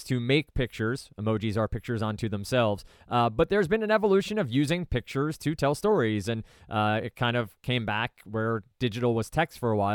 to make pictures. Emojis are pictures onto themselves. Uh, but there's been an evolution of using pictures to tell stories. And uh, it kind of came back where digital was text for a while.